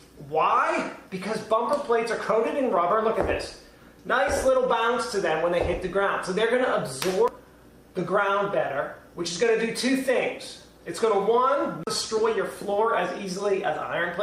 Why? Because bumper plates are coated in rubber. Look at this. Nice little bounce to them when they hit the ground. So they're going to absorb the ground better, which is going to do two things. It's going to, one, destroy your floor as easily as iron